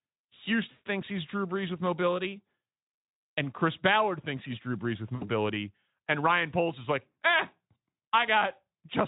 Houston thinks he's Drew Brees with mobility, and Chris Ballard thinks he's Drew Brees with mobility, and Ryan Poles is like, eh, I got Justin